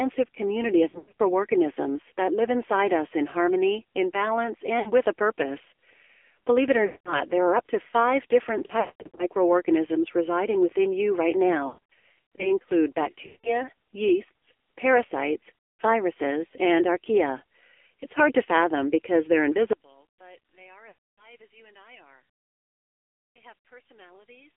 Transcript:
community of microorganisms that live inside us in harmony, in balance, and with a purpose. Believe it or there are up to five different types of microorganisms residing within you right now. They include bacteria, yeasts, parasites, viruses, and archaea. It's hard to fathom because they're invisible, but they are alive as you and I are. They have personalities,